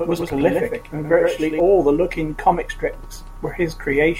was prolific, and virtually all the Look-In comic strips were his creations.